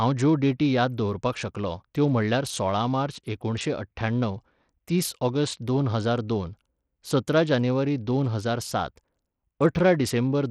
हांव ज्यो डेटी याद दवरपाक शकलों त्यो म्हणल्यार सोळा मार्च एकोणशें अठ्याण्णव, तीस ऑगस्ट दोन हजार दोन, सतरा जानेवारी दोन हजार सात, अठरा डिसेंबर